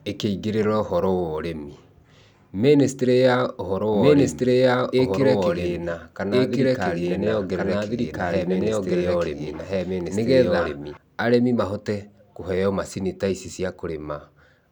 ĩkĩingĩrĩra ũhoro wa ũrĩmi. Ministry ya ũhoro wa ũrĩmi ĩkĩre kĩgĩna kana thirikari nene yongerere kĩgĩna he ministry ya ũrĩmi, nĩgetha arimi mahote kũheo macini ta ici cia kũrima,